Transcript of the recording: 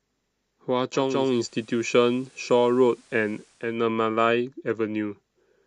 Hwa Chong Institution Shaw Road and Anamalai Avenue